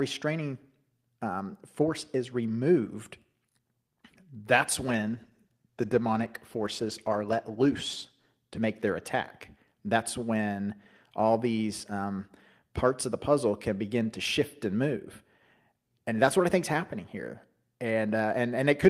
restraining um, force is removed, that's when the demonic forces are let loose to make their attack. That's when all these um, parts of the puzzle can begin to shift and move. And that's what I think is happening here. And, uh, and, and it could